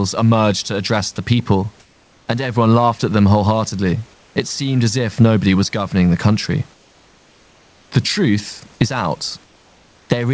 emerged to address the people, and everyone laughed at them wholeheartedly. It seemed as if nobody was governing the country. The truth is out. There